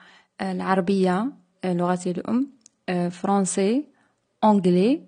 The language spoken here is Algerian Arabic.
العربية، لغيت الأم، فرونسي، أونجلي،